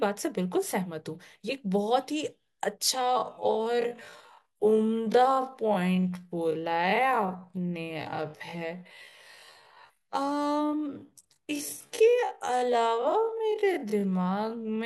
बात से बिल्कुल सहमत हूँ ये एक बहुत ही अच्छा और उम्दा पॉइंट बोला है आपने अब अम इसके अलावा मेरे दिमाग